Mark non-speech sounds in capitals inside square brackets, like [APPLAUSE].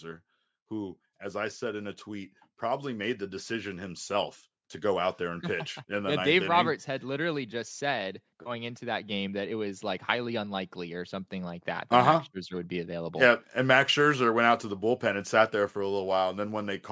– who, as I said in a tweet, probably made the decision himself to go out there and [LAUGHS] pitch. In the yeah, Dave inning. Roberts had literally just said going into that game that it was like highly unlikely or something like that. that uh-huh. Max Scherzer would be available. Yeah, and Max Scherzer went out to the bullpen and sat there for a little while, and then when they